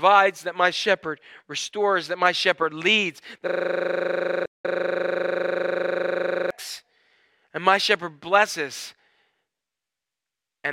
provides, that my shepherd restores, that my shepherd leads, that protects, and my shepherd blesses. And